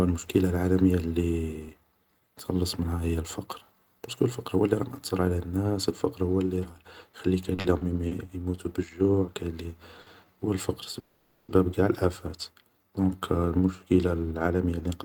المشكلة العالمية اللي نتخلص منها هي الفقر بارسكو الفقر هو اللي راه ماتر على الناس هو الي راه يخلي كاين اللي راهم يموتو بالجوع كاين اللي هو الفقر هو سباب قاع الافات دونك المشكلة العالمية اللي نقد